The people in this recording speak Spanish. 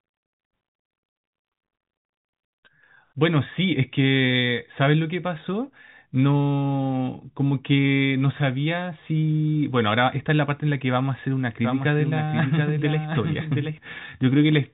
Bueno, sí, es que, ¿sabes lo que pasó? No, como que no sabía si... Bueno, ahora esta es la parte en la que vamos a hacer una crítica de la, de la historia. Yo creo que la